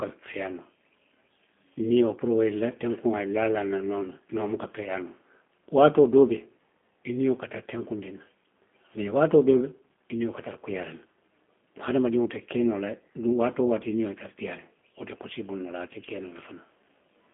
feeyaa noo. Niŋ. Nio puru wo ye laa a ye tenkuŋ, a ye laalaaw na. e, nooŋ noow, noŋ wo buka feeyaa noo, i nio ka tara tenkundiŋ. Mee waatoo doo bi jee, i nio ka tara kuyaariŋ ne. Hadamadiŋo te ke noo la luŋ, waatoo waati i nio ye tara diiyaariŋ, wo te posibili noo la. ate ke noo la fanaŋ.